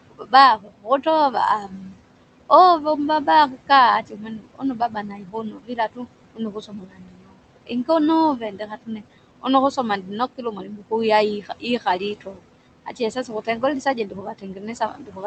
Uvebako kukutova amuna uve umbabako kaa achiumwene une ubaba naihono iviratu, une ukusoma nandinokwa ingunuve ndikati une, une ukusoma ndinokiluma umwali mkuu yaiha ihali itove, atie sasa ukutengule isaje ndikuvatengenesa ndikuvatenganisya